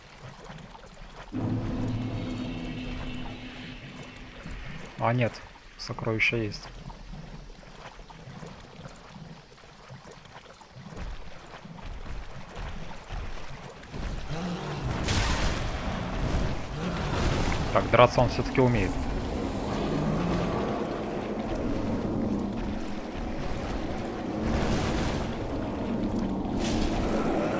А нет, сокровища есть. Так, драться он все-таки умеет.